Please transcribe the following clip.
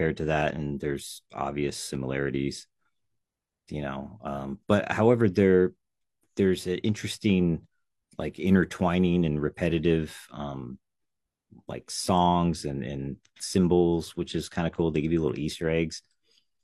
to that and there's obvious similarities you know um but however there there's an interesting like intertwining and repetitive um like songs and and symbols, which is kind of cool. They give you little Easter eggs.